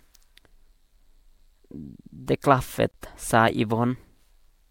Det klaffet , sa Yvonne.